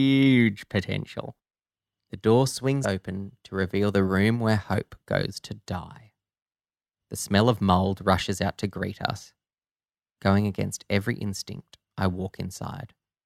huge potential. The door swings open to reveal the room where Hope goes to die. The smell of mould rushes out to greet us. Going against every instinct, I walk inside.